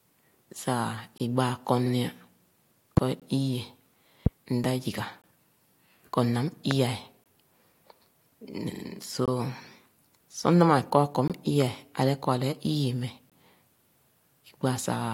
sah i gbaa kɔ mda yiga kɔ mna i-a’e. So, sor mda meh kɔ’a kɔ m’i-a, ale kɔ ale ii meh, i gbaa sah